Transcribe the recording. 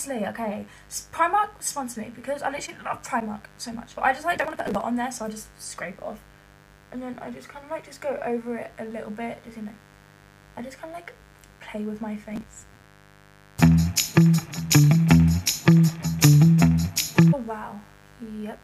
Honestly, okay. Primark, sponsor me because I literally love Primark so much. But I just like don't want to put a lot on there, so I just scrape it off. And then I just kind of like just go over it a little bit, just, you know. I just kind of like play with my face. Oh, wow. Yep.